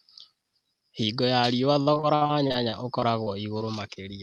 Hingo ya riũwa thogora wa nyanya ũkoragwo ĩgũrũ makĩria.